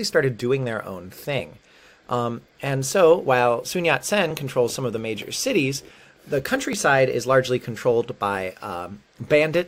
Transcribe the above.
started doing their own thing. Um, and so, while Sun Yat sen controls some of the major cities, the countryside is largely controlled by um, bandits